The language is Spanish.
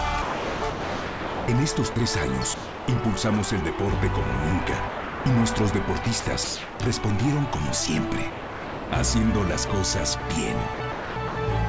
En estos tres años, impulsamos el deporte como nunca y nuestros deportistas respondieron como siempre, haciendo las cosas bien.